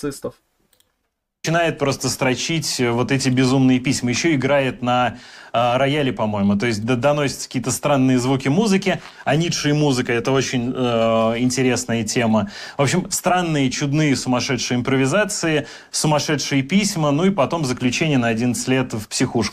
нацистов начинает просто строчить э, вот эти безумные письма. Еще играет на э, рояле, по-моему. То есть доносятся какие-то странные звуки музыки. А Ницше и музыка – это очень э, интересная тема. В общем, странные, чудные, сумасшедшие импровизации, сумасшедшие письма, ну и потом заключение на 11 лет в психушку.